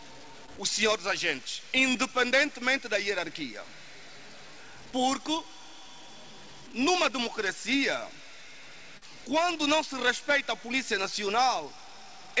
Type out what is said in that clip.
os senhores agentes, independentemente da hierarquia. Porque numa democracia, quando não se respeita a Polícia Nacional,